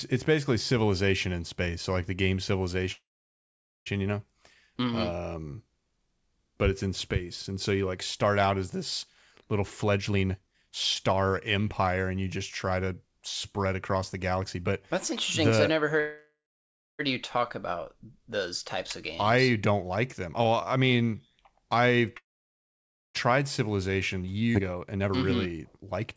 it's basically civilization in space. So like the game Civilization, you know. Mm-hmm. Um, but it's in space, and so you like start out as this little fledgling star empire, and you just try to spread across the galaxy. But that's interesting because I've never heard you talk about those types of games. I don't like them. Oh, I mean, i tried Civilization years ago and never mm-hmm. really liked